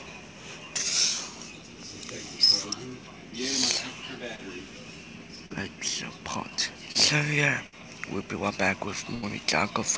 That's a part. So yeah, we'll be right back with more Taco